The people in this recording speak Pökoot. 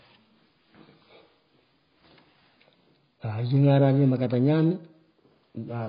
Aya, yengey oran ye omto karanyan, baas.